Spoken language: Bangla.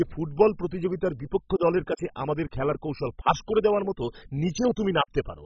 ফুটবল প্রতিযোগিতার বিপক্ষ দলের কাছে আমাদের খেলার কৌশল ফাঁস করে দেওয়ার মতো নীচেও তুমি নামতে পারো!